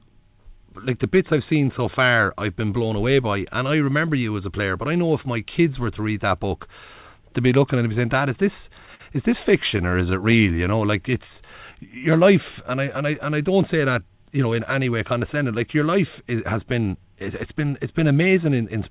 like the bits I've seen so far, I've been blown away by. And I remember you as a player, but I know if my kids were to read that book, to be looking and be saying, "Dad, is this is this fiction or is it real?" You know, like it's your life, and I and I and I don't say that you know, in any way condescending. Like your life is, has been, it's been, it's been amazing in, in